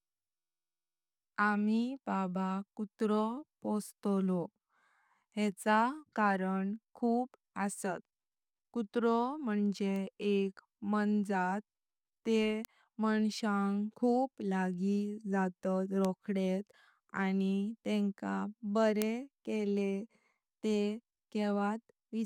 आमि बाबा कुत्रो पोस्टलाय। हेचे कारण खूंप असात, कुत्रो मुञ्जे एक मञ्जात तेह मणशाक खूंप लागी जाता रोकदेत आनि तेंका बरे केले तेह केन्नात